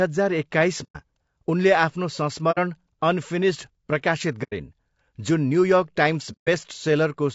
हजार एक्काइसमा, उनले आफ्नो संस्मरण अनफिनिस्ड प्रकाशित गरिन्, जुन न्युयोर्क टाइम्स बेस्ट सेलरको